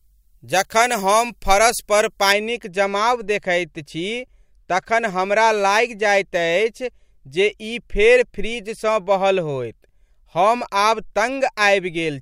जखन हम फरस पर पानिक जमाव देखैत छी तखन हमरा लागि जाएत अछि जे ई फेर फ्रिजसँ बहल होएत। हम आब तङ्ग आबि गेल